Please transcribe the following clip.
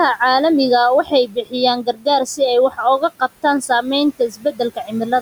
caalamiga ahi waxay bixiyaan gargaar si ay wax uga qabtaan saamaynta isbeddelka cimilada.